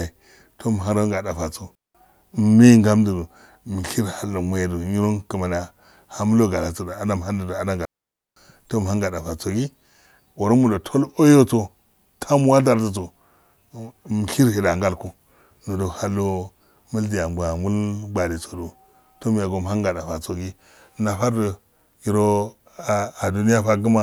ton nangadataso mmeyen ngando sodu nshir hallogmodoye nyiro kmani ahen nogmo gara asirodoada mgulko farnhangefasogi worgimo do tolkoyo so tamonadardose mshir he andgalko ndodoh holdo mulge angol gwalesodu tomyaga gi tom yego hadafagi ndo nafafdoyiro adoniya fagma